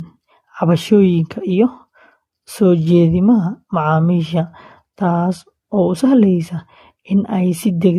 cabashooyinka iyo soo jeedimaha macaamiisha, taasoo u sahlaysa in ay si